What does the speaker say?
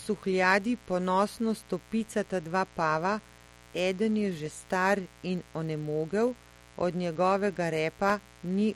suhljadi ponosno stopicata dva pava, eden je že star in onemogel, od njegovega repa ni